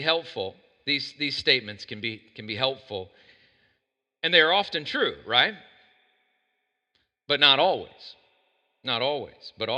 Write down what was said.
helpful. These, these statements can be, can be helpful. And they are often true, right? But not always. Not always, but